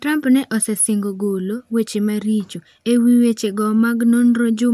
Trump ne osesingo golo "weche maricho" ewii weche go mag nonrojuma